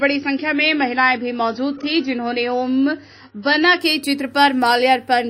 बड़ी संख्या में महिलाएं भी मौजूद थी जिन्होंने ओम बना के चित्र पर माल्यार्पण